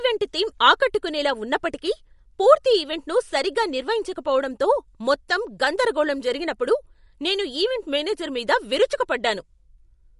Event theme ఆకట్టుకునేలా ఉన్నప్పటికీ, పూర్తి ఈవెంట్ను సరిగ్గా నిర్వహించకపోవడంతో మొత్తం గందరగోళం జరిగినప్పుడు నేను ఈవెంట్ మేనేజర్ మీద విరుచుకుపడ్డాను.